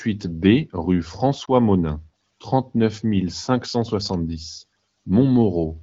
B rue François Monin, trente-neuf mille cinq cent soixante-dix Montmorot